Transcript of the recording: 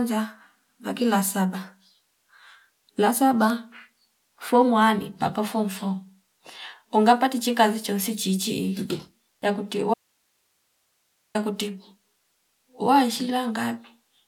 kwanza laki la saba, la saba fom wani pako fom four unga patichi kazi chonsi chichii yakuti wa- yakuti waishila ngapi